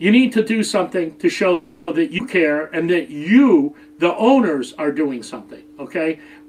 you need to do something to show that you care and that you the owners are doing something, okay?